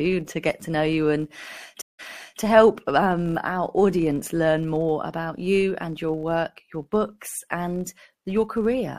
you, to get to know you, and to help um, our audience learn more about you and your work, your books, and your career.